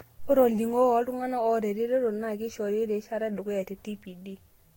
Ore olning'o woltung'anak oota eretoto na keishori erishata edukuya te TPD.